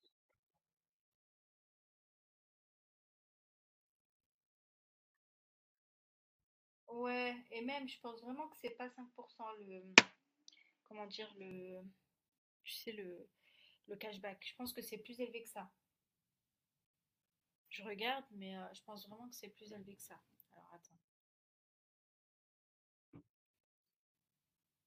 Ouais, et même, je pense vraiment que c'est pas 5% le, comment dire, le, tu sais, le, le cashback. Je pense que c'est plus élevé que ça. Je regarde, mais euh, je pense vraiment que c'est plus élevé que ça. Alors, attends.